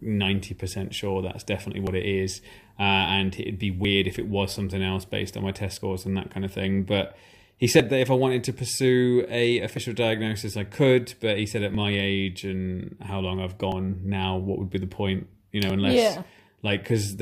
90% sure that's definitely what it is uh, and it'd be weird if it was something else based on my test scores and that kind of thing but he said that if i wanted to pursue a official diagnosis i could but he said at my age and how long i've gone now what would be the point you know unless yeah like because